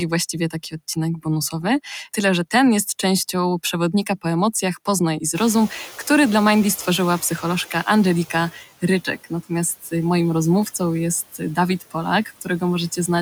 właściwie taki odcinek bonusowy. Tyle, że ten jest częścią przewodnika po emocjach Poznaj i Zrozum, który dla Mindy stworzyła psycholożka Angelika Ryczek. Natomiast moim rozmówcą jest Dawid Polak, którego możecie znać